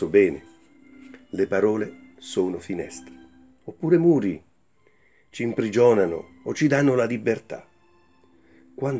bene. Le parole sono finestre, oppure muri. Ci imprigionano o ci danno la libertà. Quando